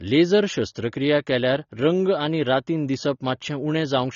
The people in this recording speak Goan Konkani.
लेजर शस्त्रक्रिया केल्यार रंग आनी रातीन दिसप मात्शें उणें जावंक